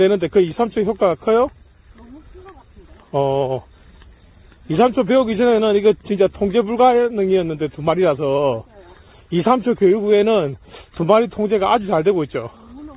되는데 그 2, 3초 효과가 커요? 너무 큰 것 같은데. 어. 2, 3초 배우기 전에는 이거 진짜 통제 불가능이었는데 두 마리라서 2, 3초 교육 후에는 두 마리 통제가 아주 잘 되고 있죠. 너무너무